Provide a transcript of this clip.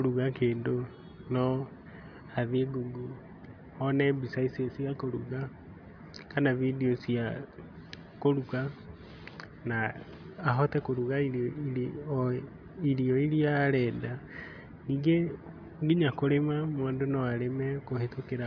kũruga kĩndũ no athiĩ Google one mbica icio cia kũrũga kana vidio cia kũruga na ahote kũruga irio iria arenda, ningĩ nginya kũrĩma mũndũ no arĩme kũhĩtũkĩra